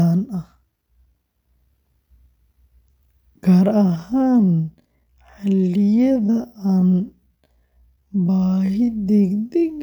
ah, gaar ahaan xilliyada aan baahi degdeg